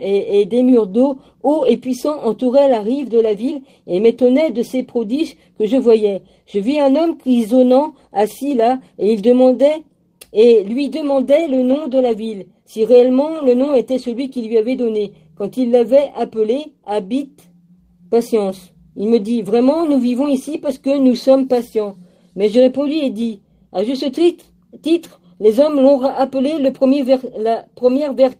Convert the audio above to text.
et, des murs d'eau, hauts et puissants, entouraient la rive de la ville et m'étonnaient de ces prodiges que je voyais. Je vis un homme grisonnant, assis là, et il demandait et lui demandait le nom de la ville, si réellement le nom était celui qu'il lui avait donné, quand il l'avait appelé Habite Patience. Il me dit Vraiment, nous vivons ici parce que nous sommes patients. Mais je répondis et dis À juste titre, les hommes l'ont appelé la première vertu,